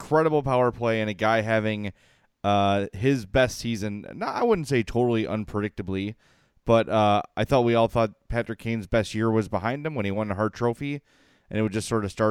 incredible power play and a guy having uh his best season. Not I wouldn't say totally unpredictably, but uh I thought we all thought Patrick Kane's best year was behind him when he won the Hart Trophy, and it would just sort of start